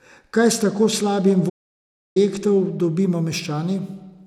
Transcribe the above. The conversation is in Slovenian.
Kaj s tako slabim projektov dobimo meščani?